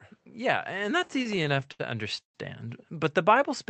Yeah, and that's easy enough to understand. But the Bible spends a lot of